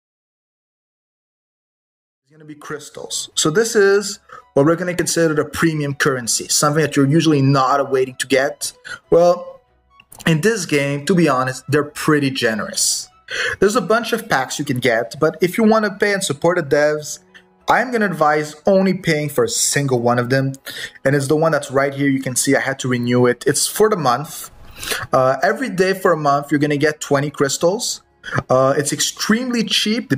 The third resource is going to be crystals. So this is what we're going to consider a premium currency, something that you're usually not waiting to get, well, in this game, to be honest, they're pretty generous. There's a bunch of packs you can get, but if you want to pay and support the devs, I'm going to advise only paying for a single one of them, and it's the one that's right here. You can see I had to renew it. It's for the month. Uh, every day for a month, you're going to get 20 crystals, uh, it's extremely cheap.